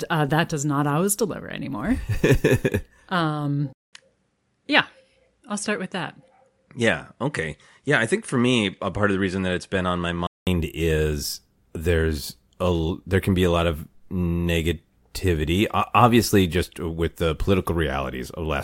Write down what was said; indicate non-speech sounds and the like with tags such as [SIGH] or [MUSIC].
uh, that does not always deliver anymore. [LAUGHS] um, yeah, I'll start with that. Yeah. Okay. Yeah. I think for me, a part of the reason that it's been on my mind is there's a there can be a lot of negativity, obviously, just with the political realities of the last